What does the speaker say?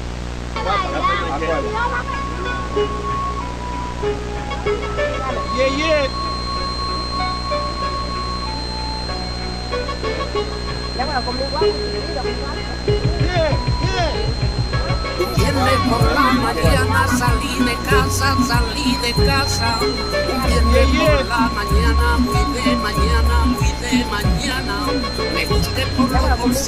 Yeah, yeah. Viene por la mañana, salí de casa, salí de casa. Viene por la mañana, muy de mañana, muy de mañana. Me busqué por los